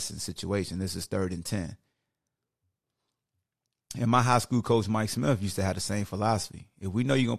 situation? This is third and 10. And my high school coach, Mike Smith, used to have the same philosophy. If we know you're going to